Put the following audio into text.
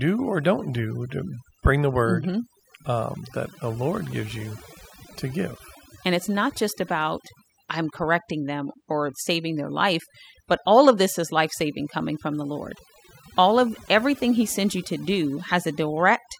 do or don't do to bring the word mm-hmm. um, that the Lord gives you to give. And it's not just about I'm correcting them or saving their life, but all of this is life saving coming from the Lord. All of everything he sends you to do has a direct